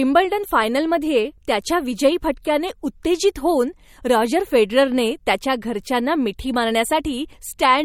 Wimbledon फायनलमध्ये त्याच्या विजयी फटक्याने उत्तेजित होऊन रॉजर फेडररने त्याच्या घरच्यांना मिठी मारण्यासाठी स्टँडवर